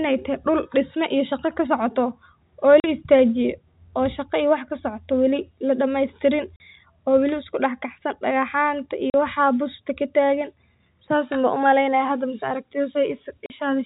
iney teh dhul dhisma iyo shaqa ka socoto oo la istaajiye oo shaqa iyo wax ka socoto wali ,la dhameystirin oo wali isku dhax kacsan . Dhagaxaanta iyo waxaa busta ka taagan saas un baan u maleynaaya hadda aragtida sey ishara